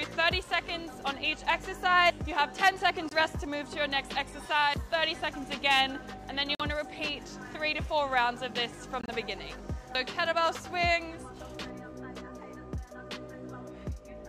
30 seconds on each exercise. You have 10 seconds rest to move to your next exercise, 30 seconds again, and then you want to repeat three to four rounds of this from the beginning. So kettlebell swings,